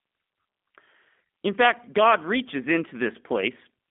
In fact, God reaches into this place